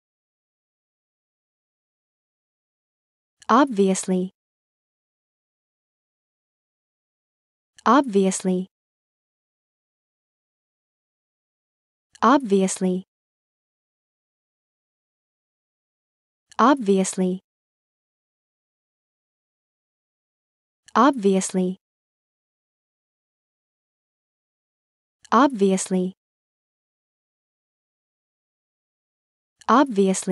Obviously. Obviously. Obviously. Obviously. Obviously. Obviously. Obviously.